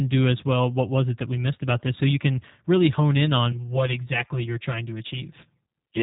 do as well. What was it that we missed about this? So you can really hone in on what exactly you're trying to achieve. Yeah,